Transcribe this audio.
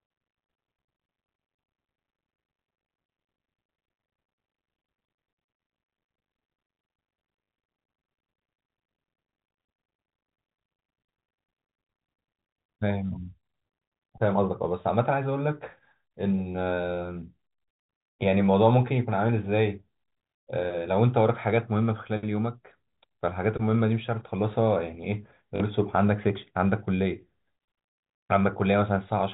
فاهم فاهم قصدك اه بس عامه عايز اقول لك ان آه، يعني الموضوع ممكن يكون عامل ازاي آه، لو انت وراك حاجات مهمه في خلال يومك فالحاجات المهمه دي مش هتعرف تخلصها يعني ايه غير الصبح عندك سكشن عندك كليه عندك كلية مثلا الساعة 10